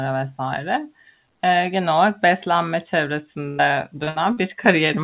vesaire. Ee, genel olarak beslenme çevresinde dönen bir kariyerim